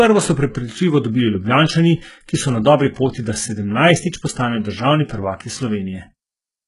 Prvo so prepričljivo dobili Ljubljančani, ki so na dobri poti, da sedemnajstič postanejo državni prvaki Slovenije.